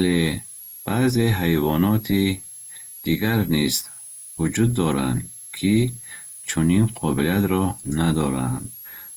баъзе ҳайвоноти дигар низ вуҷуд доранд, ки чунин қобилиятро надоранд.